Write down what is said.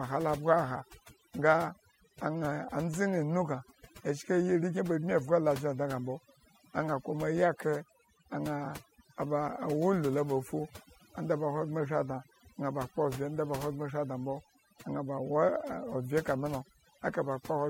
ha abgohaha, nga aña ndze ñaa inu gña mbo. Aña kuma ayikre aña ba wu ulu ba fu, onda ba ashri dna ñaa kpovye, ondaq ba ahogbren shri dna mbo, ñaa ba wo ovye ka milo, eka ba akpa